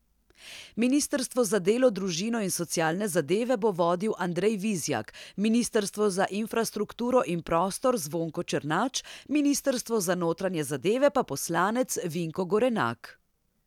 Ministrstvo za delo, družino in socialne zadeve bo vodil Andrej Vizjak, ministrstvo za infrastrukturo in prostor Zvonko Černač, ministrstvo za notranje zadeve pa poslanec Vinko Gorenak.